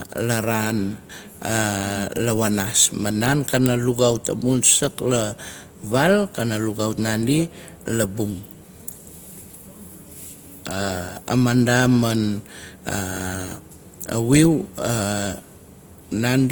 la raan a la waanaas, ma naan kana lugaut amun sak la vaal kana lugaut naandi labung. A manda ma a wiu, naandi